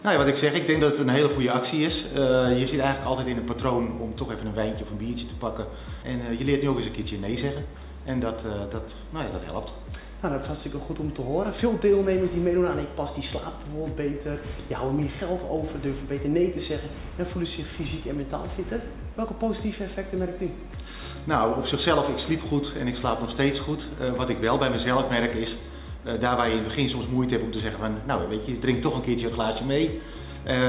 Nou ja, wat ik zeg, ik denk dat het een hele goede actie is. Eh, je zit eigenlijk altijd in een patroon om toch even een wijntje of een biertje te pakken. En eh, je leert nu ook eens een keertje nee zeggen. En dat, eh, dat, nou ja, dat helpt. Nou, dat is hartstikke goed om te horen. Veel deelnemers die meedoen aan ik pas, die slapen bijvoorbeeld beter, die houden meer geld over, durven beter nee te zeggen en voelen zich fysiek en mentaal fitter. Welke positieve effecten merkt u? Nou, op zichzelf, ik sliep goed en ik slaap nog steeds goed. wat ik wel bij mezelf merk is eh, daar waar je in het begin soms moeite hebt om te zeggen van, nou weet je, drink toch een keertje een glaasje mee. Eh,